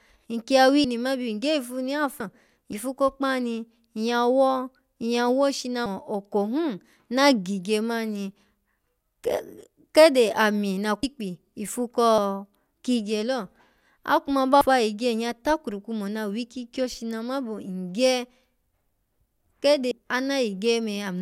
nki ya wigye ni nma byun gye ifu nu lo, ishi ni afaha gifu kokpa ni, nyya wo, nyya wo shina mo oko hun na gigye mani, ke-kede ami na itikpi ifu ko-kigye lo akuma ba fahigye nyya takurku mona wikyikyo shina ma mo ngye kede ana yi gye eme ami